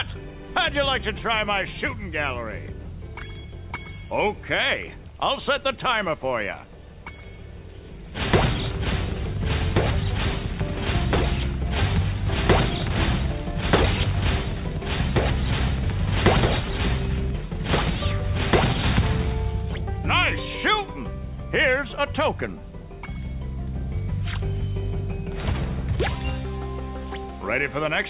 How'd you like to try my shooting gallery? Okay, I'll set the timer for you. Nice shooting! Here's a token. Ready for the next